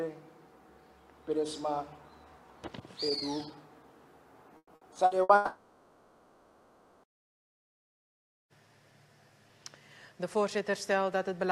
Prisma, Edu, Sadewani. De voorzitter stelt dat het